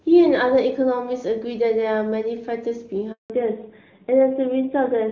he and other economist agreed there many factors behind this and as a result there